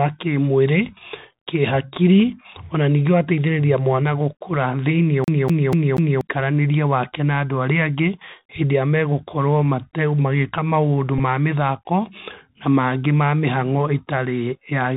kĩmwĩrĩ, kĩhakirĩ ona ningĩ ũgateithĩrĩria mwana gũkũra thĩiniĩ mũikaranĩrie wake na andũ arĩa angĩ, hĩndĩ ĩrĩa megũkorwo mate magĩka maũndũ ma mĩthako na mangĩ ma mĩhang'o ĩtarĩ ya